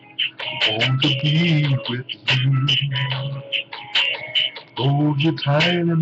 want to be with you hold you tight in